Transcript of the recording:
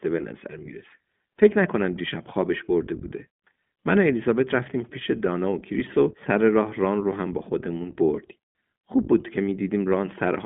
به نظر میرسید فکر نکنم دیشب خوابش برده بوده من و الیزابت رفتیم پیش دانا و کریس و سر راه ران رو هم با خودمون بردیم خوب بود که میدیدیم ران سر حال